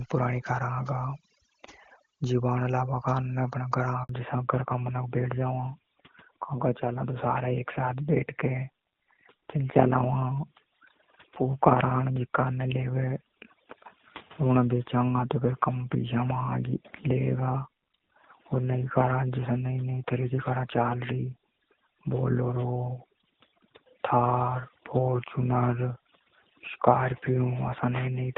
का एक लार बैठ जावा। कारा नई नई तरह की